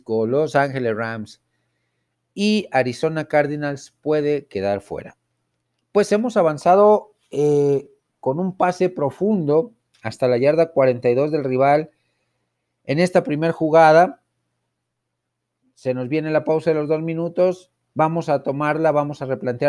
Los Ángeles Rams y Arizona Cardinals, puede quedar fuera. Pues hemos avanzado eh, con un pase profundo hasta la yarda 42 del rival. En esta primera jugada, se nos viene la pausa de los dos minutos, vamos a tomarla, vamos a replantear